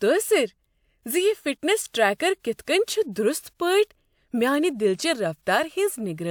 متٲثر ز یہ فٹنس ٹریکر کتھ کٔنۍ چھ درست پٲٹھۍ میانِہ دلٕچہِ رفتارِ ہٕنز نگرٲنی